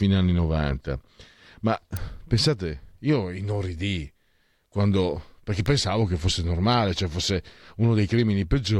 fine anni 90. Ma pensate, io inorridì quando perché pensavo che fosse normale, cioè fosse uno dei crimini peggiori